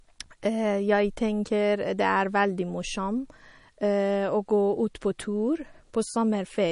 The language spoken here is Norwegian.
Jeg tenker det er veldig morsom å gå ut på tur på sommerferie.